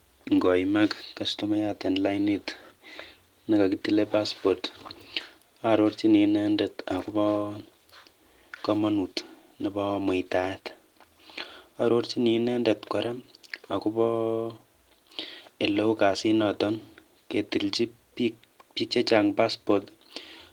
Ng'oimak kastumayat en lainit nekokitilen paspot arorchini inendet akobo komonut nebo muitaet, arorchini inendet kora akobo eleu kadiniton ketilchin biik chechang paspot